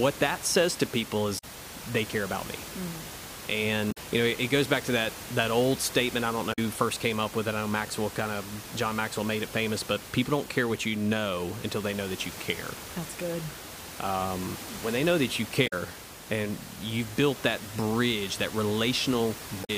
What that says to people is they care about me. Mm. And you know, it goes back to that that old statement. I don't know who first came up with it. I know Maxwell kind of John Maxwell made it famous, but people don't care what you know until they know that you care. That's good. Um, when they know that you care, and you've built that bridge, that relational bridge